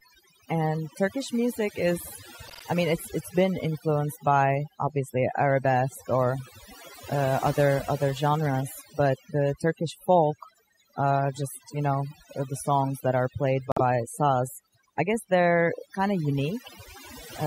and Turkish music is I mean it's it's been influenced by obviously arabesque or uh, other other genres, but the Turkish folk, uh, just you know uh, the songs that are played by saz, I guess they're kind of unique,